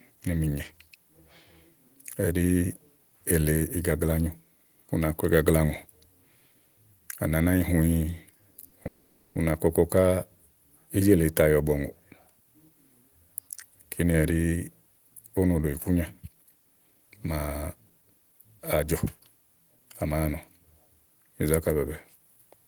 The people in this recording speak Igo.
nì mìnyè ɛɖí èle igagla nyo u na kɔ igagla ùŋò, à nàá nɛ ányi hũĩ u na kɔkɔ ká íɖì èle tà yɔ̀bɔ̀ù ŋòò. kíni ɛɖí ówo nòɖò ìkúnyà máa a jɔ̀ à màáa nɔ bi zákà bɛ̀ɛɛ̀bɛ̀ɛ.